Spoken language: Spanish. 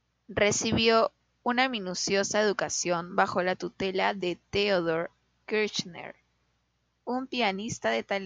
Recibió una minuciosa educación bajo la tutela de Theodor Kirchner, un pianista de